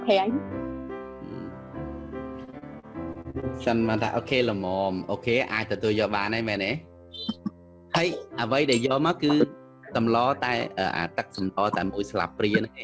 ប្រៃសិនមកថាអូខេល្មមអូខេអាចទទួលយកបានហើយមែនទេហើយអ្វីដែលយកមកគឺតម្លតែ អាទឹកសម្លតែមួយស្លាបព្រាហ្នឹងឯ